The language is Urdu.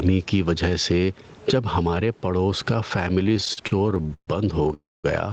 کمی کی وجہ سے جب ہمارے پڑوس کا فیملی اسٹور بند ہو گیا